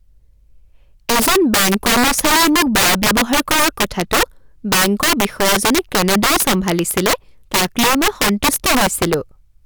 এজন বেংক কৰ্মচাৰীয়ে মোক বেয়া ব্যৱহাৰ কৰাৰ কথাটো বেংকৰ বিষয়াজনে কেনেদৰে চম্ভালিছিলে তাক লৈ মই সন্তুষ্ট হৈছিলোঁ।